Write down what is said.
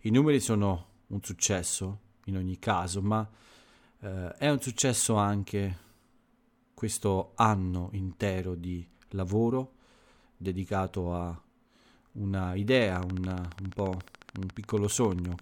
i numeri sono un successo in ogni caso, ma uh, è un successo anche questo anno intero di lavoro dedicato a una idea, un po' un piccolo sogno